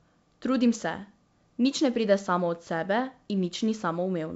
Trudim se, nič ne pride samo od sebe in nič ni samoumevno.